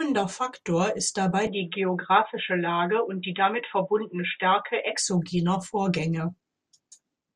Faktor ist dabei die geografische Lage und die damit verbundene Stärke exogener Vorgänge.